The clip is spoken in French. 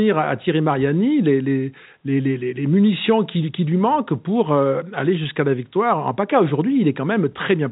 à Thierry Mariani les, les, les, munitions qui, lui manquent pour euh, aller jusqu'à la victoire en PACA. Aujourd'hui, il est quand même très bien